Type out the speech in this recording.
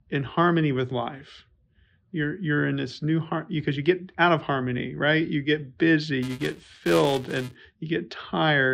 in harmony with life. You're you're in this new heart because you get out of harmony, right? You get busy, you get filled, and you get tired.